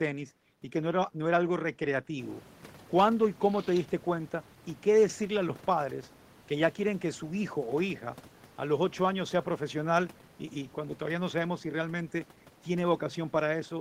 tenis y que no era, no era algo recreativo? ¿Cuándo y cómo te diste cuenta? ¿Y qué decirle a los padres que ya quieren que su hijo o hija a los ocho años sea profesional y, cuando todavía no sabemos si realmente tiene vocación para eso